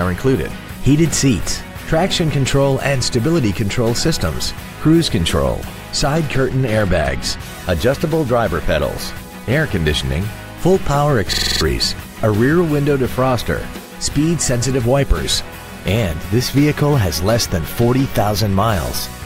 are included. Heated seats, traction control and stability control systems, cruise control, side curtain airbags, adjustable driver pedals, air conditioning, full power accessories, a rear window defroster, speed-sensitive wipers, and this vehicle has less than 40,000 miles.